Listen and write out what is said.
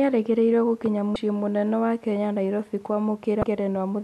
nĩerĩgĩrĩirwo gũkinya muciĩ mũnene wa Kenya Nairobi kwamũkĩra ngerenwa